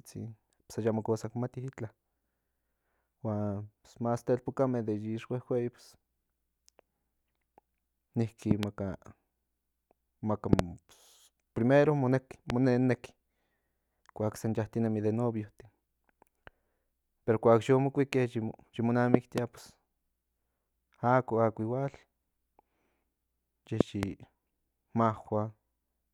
chokotzitzin pues ayamo kosa ki mati de itla huan más telpokame de yi ixhuehuei niki maka mo primero mo nennekin kuak san yatinemi de novioin pero kuak yo monkuike yi monnamiktia ako igual ye yi mo ahua